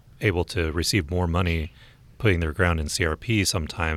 able to receive more money putting their ground in CRP sometimes